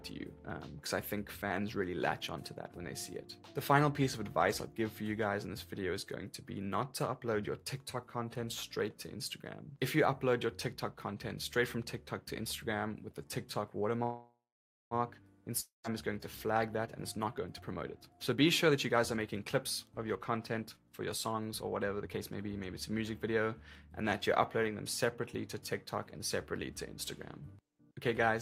to you, because um, I think fans really latch onto that when they see it. The final piece of advice I'll give for you guys in this video is going to be not to upload your TikTok content straight to Instagram. If you upload your TikTok content straight from TikTok to Instagram with the TikTok watermark, Instagram is going to flag that and it's not going to promote it. So be sure that you guys are making clips of your content for your songs or whatever the case may be, maybe it's a music video, and that you're uploading them separately to TikTok and separately to Instagram. Okay guys,